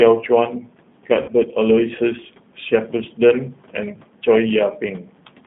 Seow Chuan Cuthbert Aloysius Shepherdson and Chow Yian Ping